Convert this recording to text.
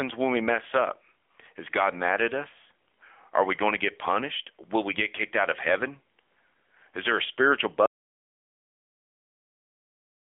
when we mess up? Is God mad at us? Are we going to get punished? Will we get kicked out of heaven? Is there a spiritual button